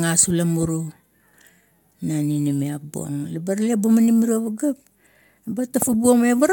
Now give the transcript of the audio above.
gagas ula mumuru na ninimiap buong. Leba tale bumaning miro pageap, bat tafabuong me parak